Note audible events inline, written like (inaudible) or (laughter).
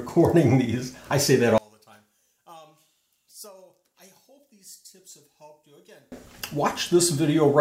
recording (laughs) these. I say that all the time. Um, so I hope these tips have helped you. Again, watch this video